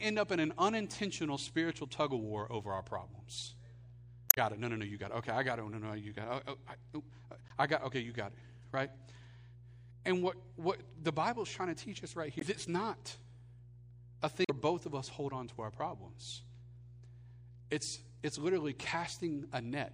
end up in an unintentional spiritual tug of war over our problems. got it. No, no, no, you got it. Okay, I got it. No, no, no you got it. Oh, oh, I, oh, I got okay, you got it. Right? And what what the Bible's trying to teach us right is it's not a thing both of us hold on to our problems. It's it's literally casting a net